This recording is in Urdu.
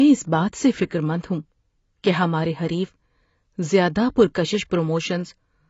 اس بات سے فکر مند ہوں کہ ہمارے حریف زیادہ پرکشش پروموشنز